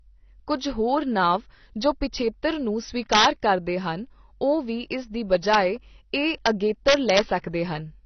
ਕੁੱਝ ਹੋਰ ਨਾਂਵ ਜੋ ਪਿਛੇਤਰ ਨੂੰ ਸਵੀਕਾਰ ਕਰਦੇ ਹਨ, ਉਹ ਵੀ ਇਸ ਦੀ ਬਜਾਏ ਇਹ ਅਗੇਤਰ ਲੈ ਸਕਦੇ ਹਨ।